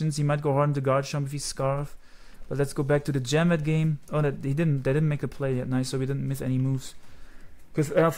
He might go hard into Garchomp if he Scarf. But let's go back to the Jammed game. Oh, that he didn't. They didn't make a play yet. Nice, so we didn't miss any moves. Because uh,